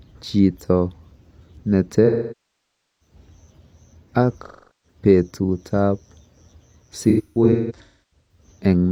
chito neterr ak betutu ab sikweet en